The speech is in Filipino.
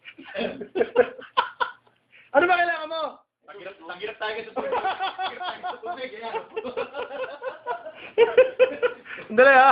ano ba kailangan mo? Tagirap, tagirap tayo sa tubig. Tagirap tayo sa tubig. Yan. Dali ha.